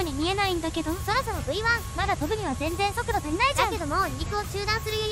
に見えないんだけどそろそろ V1 まだ飛ぶには全然速度足りないじゃんだけどもう離陸を中断する余